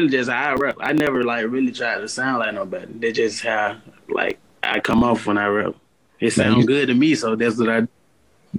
just how I rap. I never like really try to sound like nobody. That's just how like I come off when I rap. It sounds good to me, so that's what I.